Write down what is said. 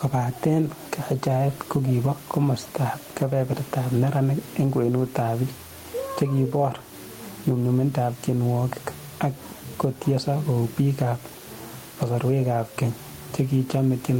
Kobaten kachaet kokiba komostab kebebertab neranik en kwenutab bik, chekibor nyumyumindab tienwogik ak kotieso kou bik ak kasorwogikab keny chekichome